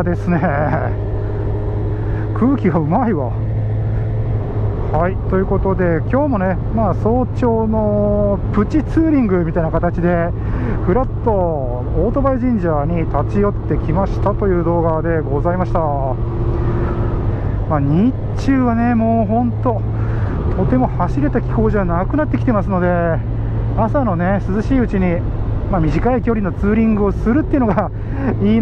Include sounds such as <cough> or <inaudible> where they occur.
ですね空気がうまいわはいということで今日もねまあ早朝のプチツーリングみたいな形でふらっとオートバイ神社に立ち寄ってきましたという動画でございました、まあ、日中はねもう本当とても走れた気候じゃなくなってきてますので朝のね涼しいうちにまあ、短い距離のツーリングをするっていうのが <laughs> いい